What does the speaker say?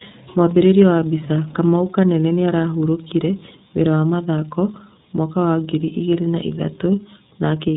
mwambĩrĩrio wa mbica, Kamau kanene nĩahũrokire wĩra wa mathako mwaka wa ngiri igĩrĩ na ithatũ na akĩingĩrĩra